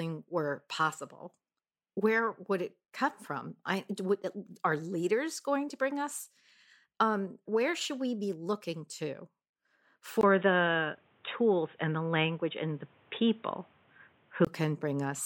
were possible, where would it come from? I, would, uh, are leaders going to bring us? Um, where should we be looking to for the tools and the language and the people who can bring us